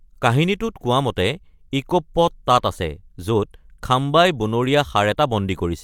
কাহিনীটোত কোৱামতে ইকোপ পট তাত আছে, য'ত খাম্বাই বনৰীয়া ষাঁড় এটা বন্দী কৰিছিল।